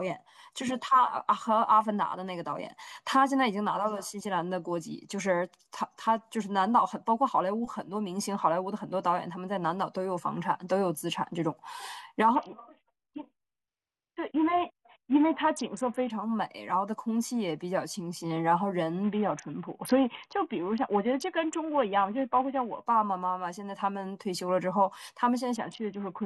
演，就是他啊和《阿凡达》的那个导演，他现在已经拿到了新西兰的国籍，就是他他就是南岛很包括好莱坞很多明星，好莱坞的很多导演他们在南岛都有房产，都有资产这种。然后因对，因为因为它景色非常美，然后它空气也比较清新，然后人比较淳朴，所以就比如像我觉得就跟中国一样，就是包括像我爸爸妈妈现在他们退休了之后，他们现在想去的就是昆